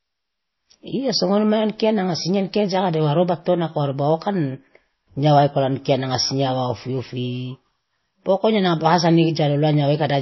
Iya so ngone mane ankia nanga singia kan jaga de wa roba to nako wa roba uwa kan nyawa eko la ankia nanga sinyia wa ofi- ofi pokonya nanga bahasa nege ja loloa nyawa ika de